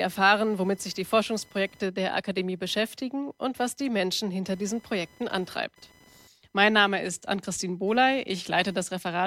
erfahren, womit sich die Forschungsprojekte der Akademie beschäftigen und was die Menschen hinter diesen Projekten antreibt. Mein Name ist Ann-Christine Boley. Ich leite das Referat